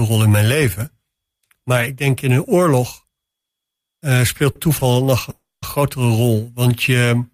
rol in mijn leven. Maar ik denk in een oorlog eh, speelt toeval nog een grotere rol. Want je,